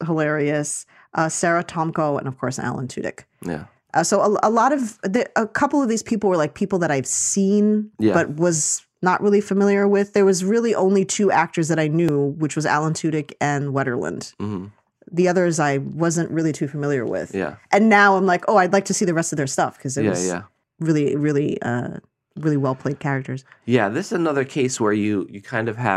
hilarious, uh, Sara Tomko, and of course Alan Tudyk. Yeah. Uh, so a, a, lot of the, a couple of these people were like people that I've seen, yeah. but was not really familiar with. There was really only two actors that I knew, which was Alan Tudyk and Wetterland. Mm-hmm. The others I wasn't really too familiar with. Yeah. And now I'm like, oh, I'd like to see the rest of their stuff because it yeah, was yeah really, really, uh, really well played characters. Yeah, this is another case where you you kind of have